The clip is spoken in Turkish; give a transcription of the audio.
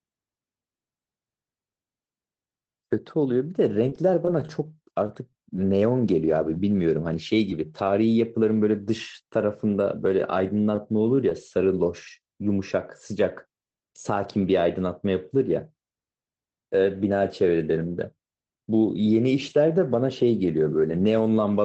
kötü oluyor. Bir de renkler bana çok artık neon geliyor abi bilmiyorum. Hani şey gibi tarihi yapıların böyle dış tarafında böyle aydınlatma olur ya sarı loş, yumuşak, sıcak, sakin bir aydınlatma yapılır ya e, bina çevrelerinde. Bu yeni işlerde bana şey geliyor böyle neon